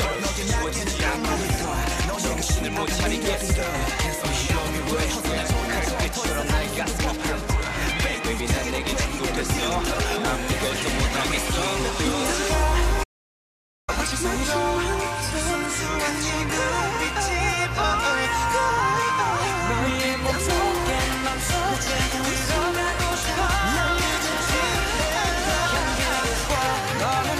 난 지금 빛이 보여